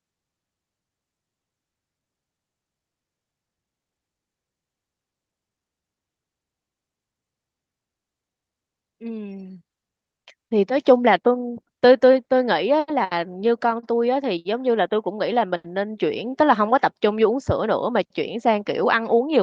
Ừ. thì nói chung là tôi tôi tôi tôi nghĩ á, là như con tôi á, thì giống như là tôi cũng nghĩ là mình nên chuyển tức là không có tập trung vô uống sữa nữa mà chuyển sang kiểu ăn uống nhiều